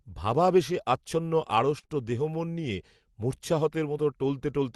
ভাবাবেশে আচ্ছন্ন আড়ষ্ট দেহমন নিয়ে, মূর্ছাহতের মতো টলতে টলতে